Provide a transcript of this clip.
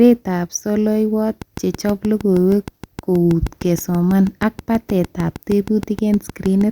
keretab soloiwot chechob logoiwo kouit kesoman ak batetab tebutik eng screenit